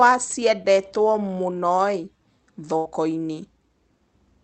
ciendetwo mũnoi thokoinĩ.